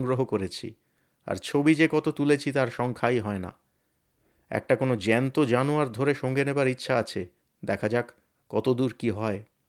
সংগ্রহ করেছি আর ছবি যে কত তুলেছি তার সংখ্যাই হয় না একটা কোনো জ্যান্ত জানোয়ার ধরে সঙ্গে নেবার ইচ্ছা আছে দেখা যাক কত দূর কী হয়